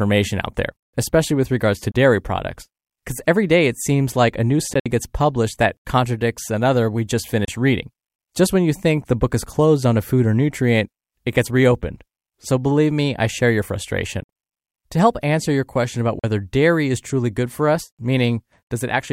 information out there, especially with regards to dairy products. Because every day it seems like a new study gets published that contradicts another we just finished reading. Just when you think the book is closed on a food or nutrient, it gets reopened. So believe me, I share your frustration. To help answer your question about whether dairy is truly good for us, meaning does it actually